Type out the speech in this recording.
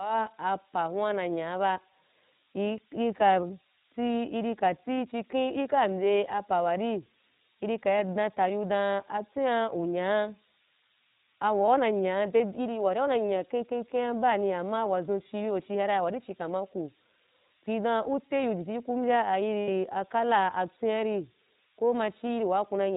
awa apa na nya ba. Iri kati iri ka ti, ciken ika bye pa wa ri, iri ka’i dan te yu dan atwen uya, auwa’u na nya, iri wari una nya kiukiu kiu ba’ni amma wazun ciyo chihara, wari chi kamar ku, kui dan uta yu jiji ku bya ari “kala” atwenari, ko ma chi iri wa ku na